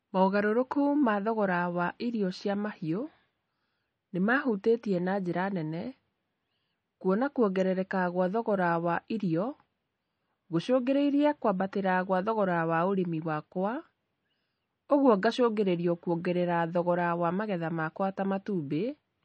Mogarũrũku ma thogora wa irio cia mahiũ, nĩ mahutĩtie na njĩra nene, kuona kuongerereka gwa thogora wa irio, gũcũngĩrĩirie kwambatĩra wa thogora wa ũrĩmi wakwa, ũguo ngacungĩrĩrio kuongerera thogora wa magetha makwa ta matumbĩ,